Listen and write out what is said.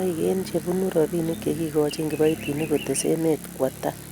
eng' che bunu robinik che kikochini kiboitinik kotes emet kowo tai.